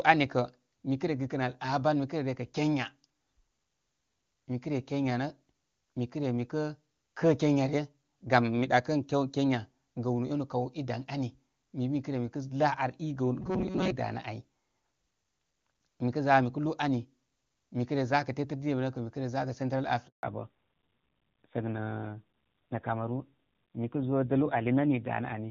ani kə mi re gɨkə nə al aa ban mi kə re rekə kenya. Mi kə re kenya nə mi kə re mikə kə kenya ryə. Gam mi ɗakə ən kew kenya gawnúú énu kaw i da ən ani. Mi bə mi kə re mi kə laa ar i gəw, gəw núú énú ai i danə ai. Mi kə za mi kə lúú ani mi kə re za kə tétə dibə nə kə mi kə re zakə central africa abə, səg nə camaru mi kə zo dəl wow ali nə ni danə ani